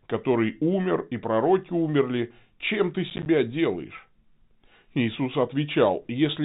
который умер, и пророки умерли, чем ты себя делаешь? Иисус отвечал, «Если